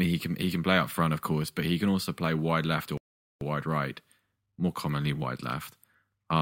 mean, he can he can play up front, of course, but he can also play wide left or wide right, more commonly wide left.